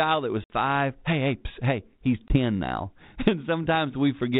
child that was five, hey, apes. hey, he's 10 now. And sometimes we forget,